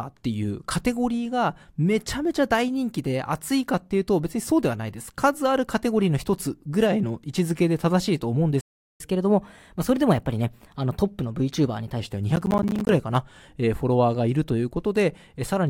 っていうカテゴリーがめちゃめちゃ大人気で熱いかっていうと別にそうではないです。数あるカテゴリーの一つぐらいの位置づけで正しいと思うんですけれども、まあ、それでもやっぱりね、あのトップの VTuber に対しては200万人ぐらいかな、えー、フォロワーがいるということで、えー、さら